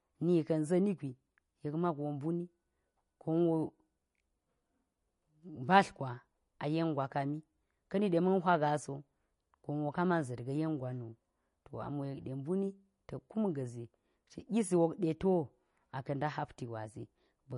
ni ka̱n ga̱ni gwi, yek ma̱go gonwo mbatl gwa yengwa kami kane de man hwa gaso kaman zit yen gwe nu, to amo yekde mbuni tak kum ga̱zi ta̱k yis wok de tiwo aka nda hapti gwasi ba̱k